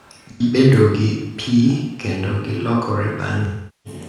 Gibedo gi pi kendo gilokore bang’